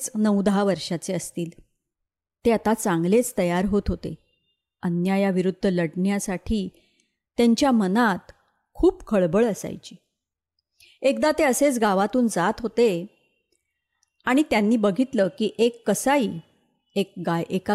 नऊ दहा वर्षाचे असतील ते आता चांगलेच तयार होत होते अन्यायाविरुद्ध लढण्यासाठी त्यांच्या मनात खूप खळबळ असायची एकदा ते असेच गावातून जात होते आणि त्यांनी बघितलं की एक कसाई एक गाय एका